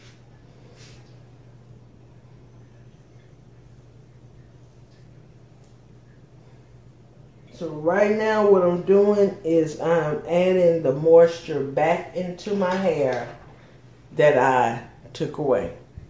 So right now what I'm doing is I'm adding the moisture back into my hair that I took away.